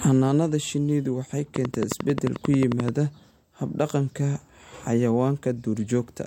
Xannaanada shinnidu waxay keentaa isbeddel ku yimaada hab-dhaqanka xayawaanka duurjoogta